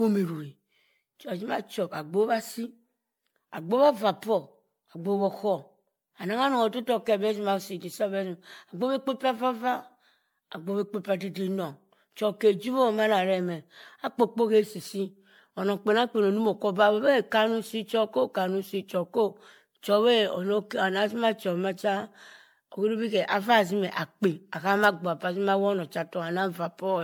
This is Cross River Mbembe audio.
komwrunghe azima chwop abowa asi abowo vah por abowoh chum anangha onong oddohk keh beh zima si iddihk abeh rongh abowa ekpo ah vah vah abowa kpo ha odey dey nongh chow keh jiwo mandahrehmen akpo kpohe si si onong kpenang kpen inioh koh gbaha ho kanu si chow koh koh kanu si chow kho choweh anah zimah chow masa ohurubi hey avah zimeh akpeh anama abua kah zimoh honoh ocha tohk anang vaa por